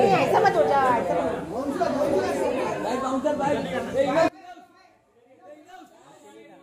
ऐसा मत हो जा भाई भाई